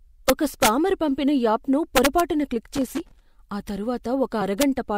ఒక స్పామర్ పంపిన యాప్ను పొరపాటున క్లిక్ చేసి, ఆ తర్వాత ఒక అరగంట